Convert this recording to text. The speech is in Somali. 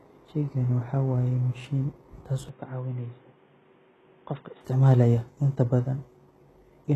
Sheygani waxa waye mashin taso kacawineysa qofka isiticmalaya inta badan